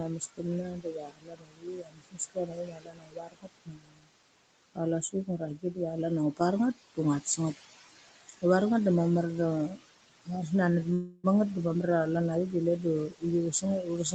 mestamna diva chlan a vik chaia cha mesmes ma chlan chia ngo ver nget. Ma chalasung ura agit diva chlan na ngu par nget du ngia tes nget. Ngu ver nget de mamar da chesngia net met nget de mamar ia chlan a vik de chule de utha ves nget uthas nget daka